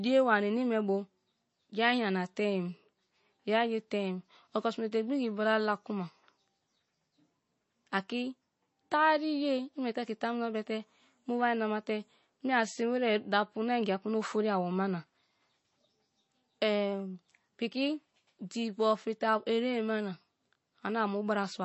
díewa ani ene me bu, yeri yama tein, yeri ye tein oko sime te egbigi uora la ku ma tariye imiete ke tamuno bete̦ mu wari nama te, mi asi̱n wirè da apu na ingi apu na ofori awo̱ma na piki diḇo fita érémema na ane a mu bra sua